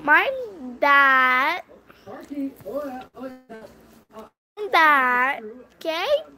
mind that. mind that. Okay?